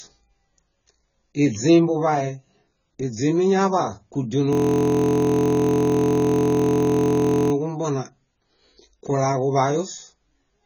iźĩimbuḃae, iźĩ miñaḃaa kúdio nuġumbuna, kulaġuḃayus,